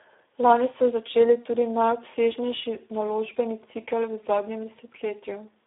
Lani so začeli tudi najobsežnejši naložbeni cikel v zadnjem desetletju.